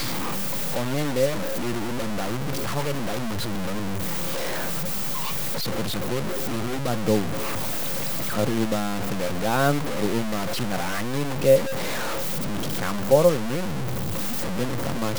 onende di ru'u ba ndai ditaho kai bandai maksudnareni, syukur syukur di ru'u ba dou. Ru'u ba keluargamu, ru'u cina ra angimuke, niki kamporeni ede ma utama